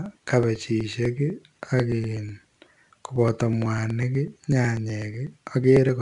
kabejishek ak iin koboto mwanik ii nyanyek ii ,okere